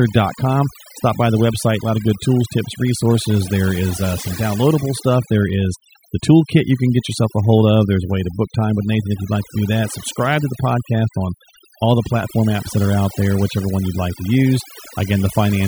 Stop by the website, a lot of good tools, tips, resources. There is uh, some downloadable stuff. There is the toolkit you can get yourself a hold of. There's a way to book time with Nathan if you'd like to do that. Subscribe to the podcast on all the platform apps that are out there, whichever one you'd like to use. Again,